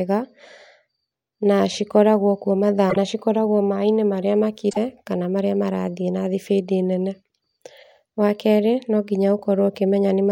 na cikoragwo kwo mathaa cikoragwo maaĩ-inĩ marĩa makirĩte kana maria marathi na thibidi nene, wa kerĩ no nginya ũkorwo ũkĩmenya nĩ